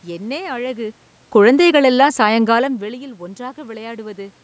என்னே அழகு! குழந்தைகள் எல்லாம் சாயங்காலம் வெளியில் ஒன்றாக விளையாடுவது